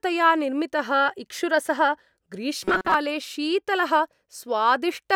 निर्मितः इक्षुरसः ग्रीष्मकाले शीतलः, स्वादिष्टः